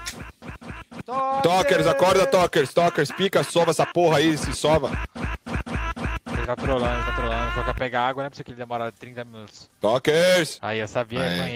É Tokers, acorda, Tokers, Tokers, pica, sova essa porra aí, se sova tá trolando, tá trolando. Foi pegar água, né? Por isso que ele demora 30 minutos. Talkers! Aí eu sabia, Aí.